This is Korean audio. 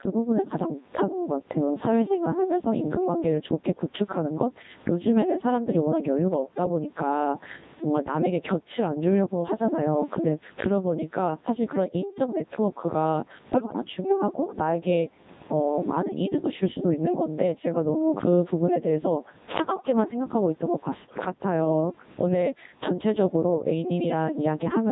그 부분을 가장 못하는 것 같아요. 사회생활 하면서 인간관계를 좋게 구축하는 것. 요즘에는 사람들이 워낙 여유가 없다 보니까 뭔가 남에게 곁을 안 주려고 하잖아요. 근데 들어보니까 사실 그런 인적 네트워크가 얼마나 중요하고 나에게 어, 많은 이득을 줄 수도 있는 건데 제가 너무 그 부분에 대해서 차갑게만 생각하고 있던 것 같, 같아요. 오늘 전체적으로 A님이랑 이야기하면서